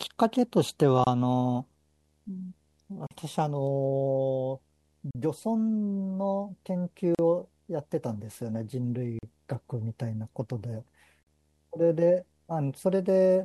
きっかけとしては、あの、うん私、あの、漁村の研究をやってたんですよね。人類学みたいなことで。それで、あの、それで、